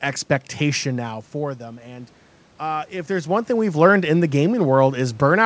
expectation now for them and uh, if there's one thing we've learned in the gaming world is burnout